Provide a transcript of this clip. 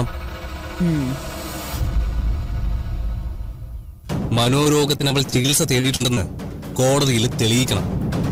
മനോരോഗത്തിന് അവൾ ചികിത്സ തേടിയിട്ടുണ്ടെന്ന് കോടതിയിൽ തെളിയിക്കണം